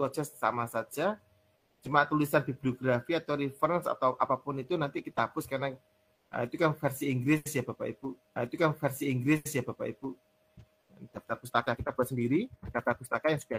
aja sama saja. Cuma tulisan bibliografi atau reference atau apapun itu nanti kita hapus karena ah, itu kan versi Inggris ya Bapak Ibu daftar pustaka kita buat sendiri daftar pustaka yang sudah